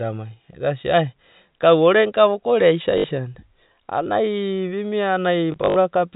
edam ai. eda sia, kau orena ka vokorea. Ba isania e a’anana viama a’anai paura kapea